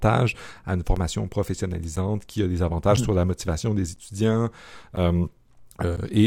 avantages à une formation professionnalisante qui a des avantages mhm. sur la motivation des étudiants. Euh, et